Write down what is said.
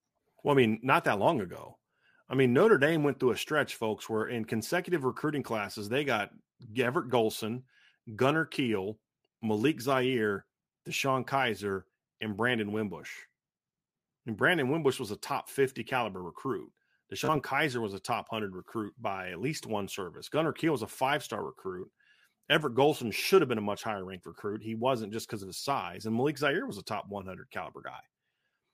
Well, I mean, not that long ago. I mean, Notre Dame went through a stretch, folks, where in consecutive recruiting classes, they got Everett Golson, Gunner Kiel, Malik Zaire, DeShone Kizer, and Brandon Wimbush. And Brandon Wimbush was a top 50 caliber recruit. DeShone Kizer was a top 100 recruit by at least one service. Gunner Kiel was a five star recruit. Everett Golson should have been a much higher ranked recruit. He wasn't just because of his size. And Malik Zaire was a top 100 caliber guy.